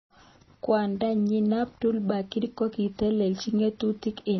Kwondonyi Abdul Bari ko ki neteleljin ngatutik eng